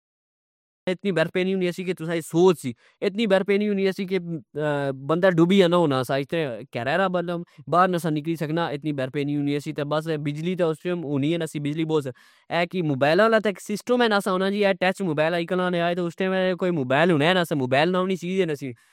اتنی برف پینی ہونی سی کہ تسا نی سوچ سی اتنی برف پینی ہونی سی ,کہ بندا ڈبی جانا ہونا سا .اکہ را بار نا سا نکلی سکنا اتنی برف پینی ہونی سی تہ بجلی تہ اس ٹئم ہونی اہہ سی بجلی بو زہ اہہ کی موبئلاں آلا سسٹم اہہ نا سا ہونا اے ٹچ موبئل اج کال نے آئے اس ٹئم کوئی موبئل ہونا اہہ نا سا موبئل نام نی چیز ہونی ای نا سی